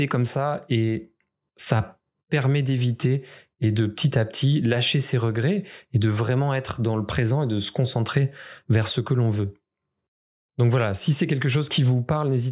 comme ça et ça permet d'éviter et de petit à petit lâcher ses regrets et de vraiment être dans le présent et de se concentrer vers ce que l'on veut. Donc voilà, si c'est quelque chose qui vous parle, n'hésitez